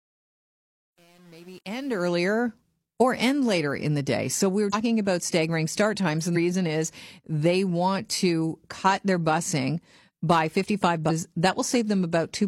later in the morning and maybe end earlier or end later in the day. So we were talking about staggering start times, and reason is they want to cut their busing by 55 buses. That will save them about